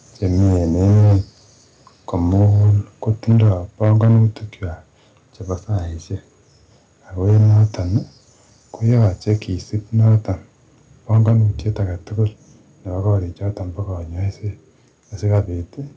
chemii en emet komugul kotindoo bongonutikchwak chebo saisiek ako en noton koyoche kisip noton bongonutiet agetugul nebo korichoton bo kanyoiset asikobit